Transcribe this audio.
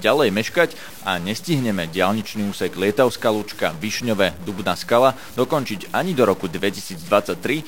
ďalej meškať a nestihneme diálničný úsek Lietavská Lučka, Višňové, Dubná skala dokončiť ani do roku 2023,